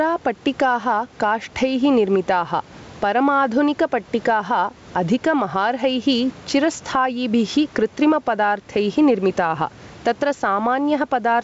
पुरा पट्टिकाः काष्ठैः निर्मिताः, परमाधुनिकपट्टिकाः अधिकमहार्हैः चिरस्थायिभिः कृत्रिमपदार्थैः निर्मिताः, तत्र सामान्यः पदार्थः